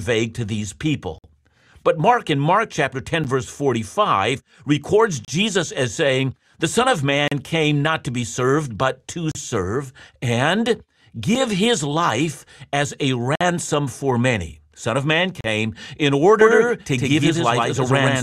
vague to these people. But Mark in Mark chapter 10 verse 45 records Jesus as saying, the Son of Man came not to be served, but to serve and give his life as a ransom for many. Son of Man came in order to give his life as a ransom